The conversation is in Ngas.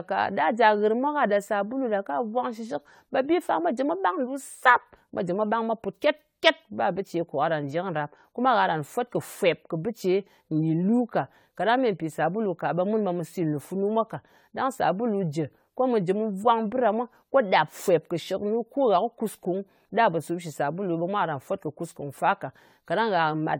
ka, ɗa jà nghɨr mwa ka ɗa sàbulu ɗa ka vwang shɨshɨl, ɓe bi fa mwa jɨ mwa ɓang nlu sap. Mwa jɨ mwa ɓang mwa pùt ket-ket. Ba bɨ ce kò kɨ jɨ kɨ nrap. Kuma gha karan fwot kɨ fwèp kɨ bɨ ce nɗin lu ka. Kɑɗang me mpì sàbulu ka, ɓe mun ɓe mu sìt nlù funu mwa ka. Ko sàbulu jɨ, ko mu jɨ mu vwang bɨ ɗa mwa. Ko ɗàp fwèp kɨ shɨknu. Ko ghà kɨ kuskung ɗa po sup shɨ sàbulu ɓe mwa karan fwot kɨ kuskung fa ka. Kàɗang ghà màt